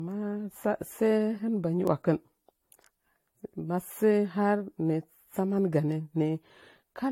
Dama sai sai hɨn ba nyiwakɨn masə ha nəə tsaman ganə nəə kala